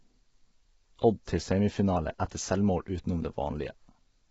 Odd til semifinale etter selvmål utenom det vanlige.